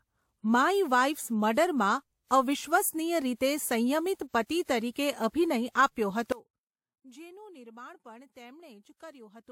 'My wife's મર્ડર'માં અવિશ્વસનીય રીતે સંયમિત પતિ તરીકે અભિનય આપ્યો હતો, જેનું નિર્માણ પણ તેમણે જ કર્યું હતું.